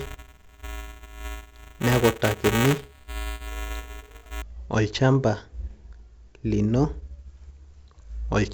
nekutakini, olchampa, lino